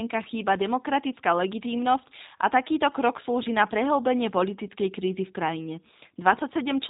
chýba demokratická legitímnosť a takýto krok slúži na prehlbenie politickej krízy v krajine. 27